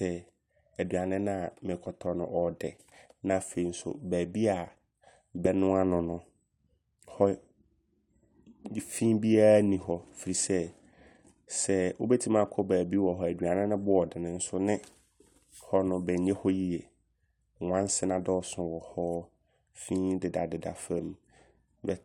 sɛ, aduane naa meekɔtɔ no ɔɔdɛ. Na afei nso baabia bɛnoa no no hɔ fi biaa nni hɔ. Firi sɛ, sɛ wobɛtim akɔ baabi hɔ aduane no boɔ ɔɔdene. Nso ne hɔ no bɛnyɛ no yie. Nwansena dɔɔso wɔ hɔ. Fi dedadeda fam. Ne